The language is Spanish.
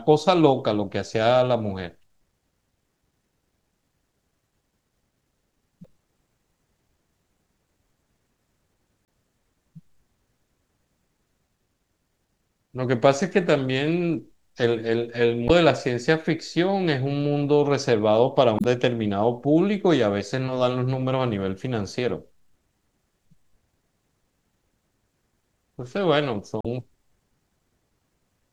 cosa loca lo que hacía la mujer. Lo que pasa es que también el, el- el mundo de la ciencia ficción es un mundo reservado para determinado público y a veces no dan los números a nivel financiero. Entonces, bueno, son...